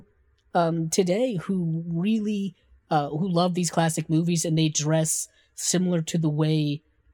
um today who really uh who love these classic movies and they dress similar to the way